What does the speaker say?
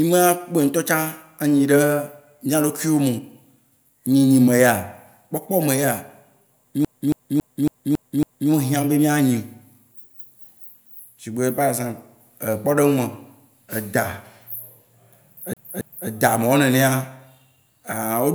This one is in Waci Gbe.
ma akpɔe ŋutɔ tsã anyĩ ɖe mía ɖokui wó meo. Nyĩnyĩ me yea? Kpɔkpɔ me yea? Me hiã be mía nyĩ oo. sigbe par exemple kpɔɖeŋu me eda. Eda mawó nenea wó